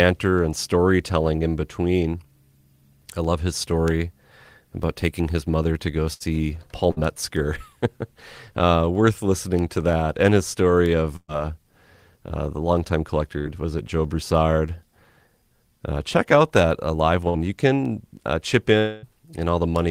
banter and storytelling in between. I love his story about taking his mother to go see Paul Metzger. uh, worth listening to that. And his story of uh, uh, the longtime collector, was it Joe Bussard? Uh, check out that uh, live one. You can uh, chip and all the money